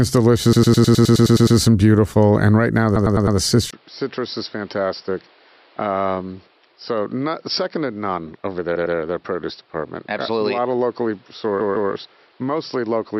is delicious and beautiful. And right now, the citrus is fantastic. Um, so, not, second to none over there, their produce department. Uh, Absolutely. A lot of locally sourced, mostly locally